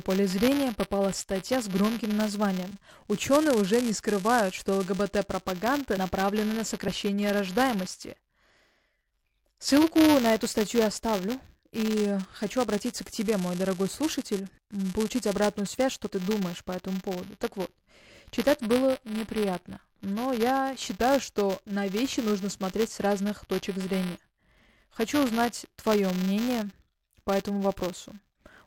поле зрения попала статья с громким названием «Ученые уже не скрывают, что ЛГБТ-пропаганда направлена на сокращение рождаемости». Ссылку на эту статью я оставлю. И хочу обратиться к тебе, мой дорогой слушатель, получить обратную связь, что ты думаешь по этому поводу. Так вот, читать было неприятно, но я считаю, что на вещи нужно смотреть с разных точек зрения. Хочу узнать твое мнение – по этому вопросу.